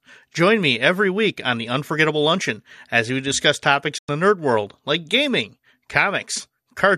Join me every week on the Unforgettable Luncheon as we discuss topics the nerd world like gaming, comics,